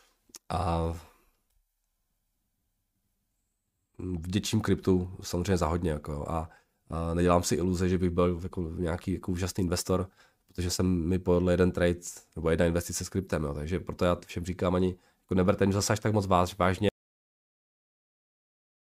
A vděčím kryptu samozřejmě za hodně. Jako, a, a nedělám si iluze, že bych byl jako nějaký jako úžasný investor, protože jsem mi podle jeden trade nebo jedna investice s kryptem. Jo. Takže proto já všem říkám ani, jako neberte mě zase až tak moc váž, vážně.